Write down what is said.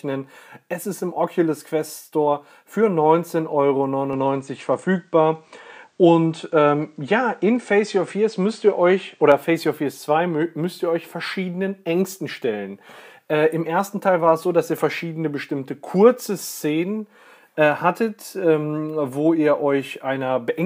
Es ist im Oculus Quest Store für 19,99 Euro verfügbar. Und ähm, ja, in Face Your Fears müsst ihr euch, oder Face Your Fears 2 müsst ihr euch verschiedenen Ängsten stellen. Äh, Im ersten Teil war es so, dass ihr verschiedene bestimmte kurze Szenen äh, äh, hattet, ähm, wo ihr euch einer